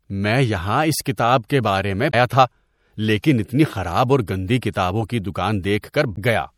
میں یہاں اس کتاب کے بارے میں آیا تھا لیکن اتنی خراب اور گندی کتابوں کی دکان دیکھ کر گیا۔